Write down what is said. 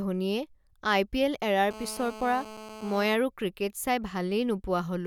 ধোনীয়ে আই.পি.এল. এৰাৰ পিছৰ পৰা মই আৰু ক্ৰিকেট চাই ভালেই নোপোৱা হ'লো।